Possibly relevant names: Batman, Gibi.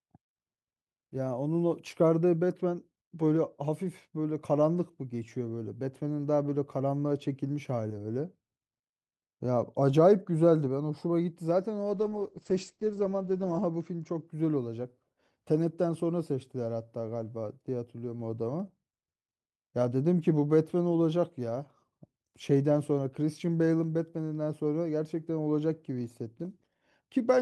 ya onun o çıkardığı Batman böyle hafif böyle karanlık mı geçiyor böyle. Batman'in daha böyle karanlığa çekilmiş hali öyle. Ya acayip güzeldi. Ben hoşuma gitti. Zaten o adamı seçtikleri zaman dedim aha bu film çok güzel olacak. Tenet'ten sonra seçtiler hatta galiba diye hatırlıyorum o adamı. Ya dedim ki bu Batman olacak ya. Şeyden sonra Christian Bale'ın Batman'inden sonra gerçekten olacak gibi hissettim. Ki